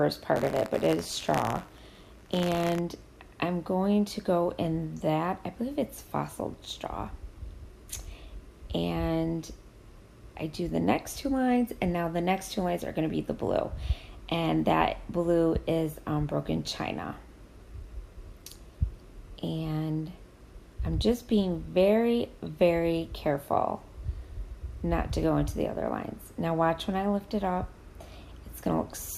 first part of it, but it is straw. And I'm going to go in that, I believe it's fossil straw. And I do the next two lines, and now the next two lines are gonna be the blue and that blue is um, broken china. And I'm just being very, very careful not to go into the other lines. Now watch when I lift it up. It's gonna look